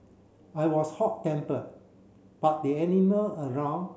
I was hot tempered but the animal around